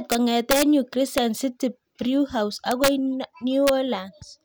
kongeten yu crescent city brewhouse akoi new orleans